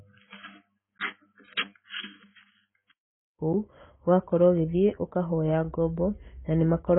kũu, ũgakorwo ũgĩthiĩ, ũkahoya ngombo, na nĩmakoragwo